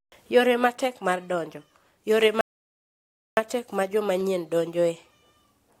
Yore ma Tek mar Donjo: Yore ma tek ma joma nyien donjoe.